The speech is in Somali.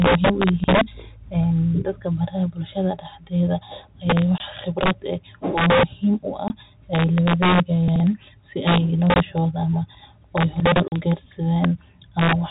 muhiim u yihiin daadka baraha bulshada daxdedha waxa qibraad eeh oo muhiim u aah aay lawadhagayan si ay nooloshodha hoormar ugarsiyaan ama